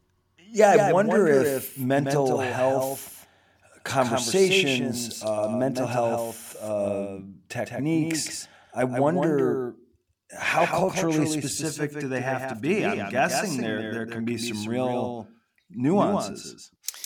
yeah i wonder if mental health conversations, uh, mental health uh, techniques. I wonder how culturally specific do they have to be? I'm guessing there there can be some real nuances.